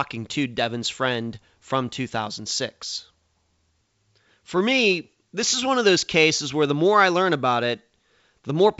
talking to Devin's friend from 2006. For me, this is one of those cases where the more I learn about it, the more